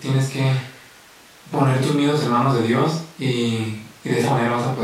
tienes que poner tus miedos en manos de Dios y, de esa manera vas a poder